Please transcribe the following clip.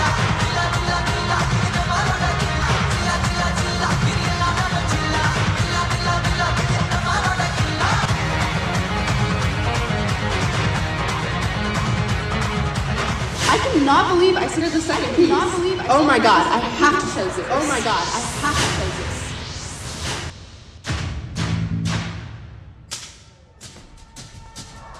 believe I secured the second piece. Oh my god, I have to show Zeus.